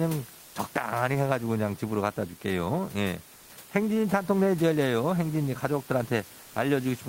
그냥 적당히 해가지고 그냥 집으로 갖다 줄게요. 예. 행진이 단톡 내일도 열려요. 행진이 가족들한테 알려주고 싶은